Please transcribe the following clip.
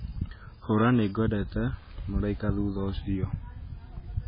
hura nigwendete mraika thutha ũcio